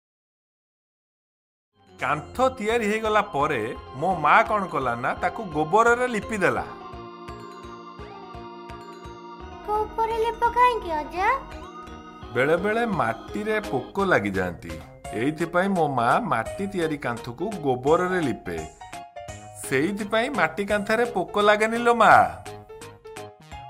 କାନ୍ଥ ତିଆରି ହେଇଗଲା ପରେ ମୋ ମା କ'ଣ କଲା ନା ତାକୁ ଗୋବରରେ ଲିପି ଦେଲା ବେଳେ ବେଳେ ମାଟିରେ ପୋକ ଲାଗିଯାନ୍ତି ଏଇଥିପାଇଁ ମୋ ମା ମାଟି ତିଆରି କାନ୍ଥକୁ ଗୋବରରେ ଲିପେ ସେଇଥିପାଇଁ ମାଟି କାନ୍ଥରେ ପୋକ ଲାଗେନି ଲୋ ମା